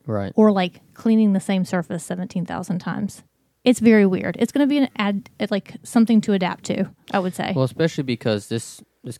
right or like cleaning the same surface 17,000 times it's very weird it's going to be an ad like something to adapt to i would say well especially because this this